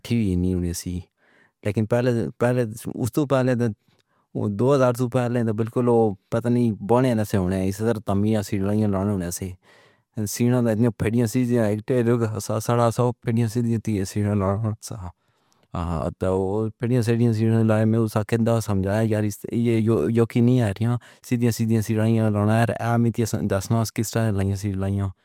کٹی ہوئی کائے نئیں ہووݨی چاہیدی، پر اس توں وی پہلے، دو ہزار توں پہلے تاں بالکل پتہ نئیں لگدا۔ میں اینویں ہی تمیاں گھندی پئی آں۔ سیڑھیاں لڑکیاں نے سڑیاں سدھیاں ہن۔ سیڑھیاں توں فیر میو توں سمجھاؤ یار، ایہ جو آکھیا نئیں آندا، سیڑھیاں سیڑھیاں سیڑھا لاݨا اے تے دس ناس دیاں لائنیاں۔